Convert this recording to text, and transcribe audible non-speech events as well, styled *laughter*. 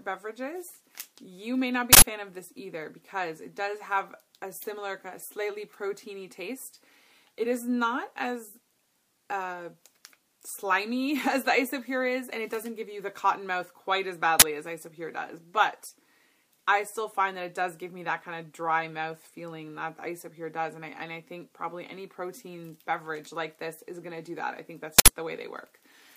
beverages, you may not be a fan of this either because it does have a similar, kind of slightly proteiny taste. It is not as uh, slimy *laughs* as the Isopure is, and it doesn't give you the cotton mouth quite as badly as Isopure does, but I still find that it does give me that kind of dry mouth feeling that the Isopure does. And I, and I think probably any protein beverage like this is going to do that. I think that's just the way they work.